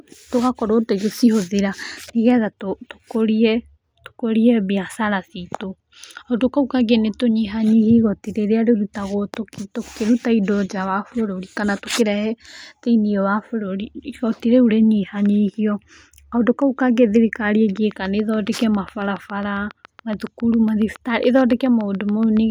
tũgakorwo tũgĩcĩhũthĩra nĩgetha tũkũrie, tũkũrie mbiacara ciitũ. Kaũndũ kau kangĩ nĩ tũnyihanyihie igoti rĩrĩa rĩrutagwo tũkĩruta indo nja wa bũrũri kana tũkĩrehe thĩinĩ wa bũrũri igoti rĩu rĩnyihanyihio. Kaũndũ kau kangĩ thirikari ĩngĩka nĩ ĩthondeke mabarabara, mathukuru mathibitarĩ, ĩthondeke maũndũ mau